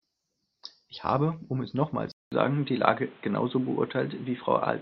Ich habe, um es nochmals zu sagen, die Lage genauso beurteilt, wie Frau